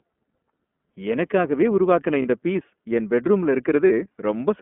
எனக்காகவே உருவாக்கின இந்த பீஸ் என் பெட்ரூம்ல இருக்குறது ரொம்ப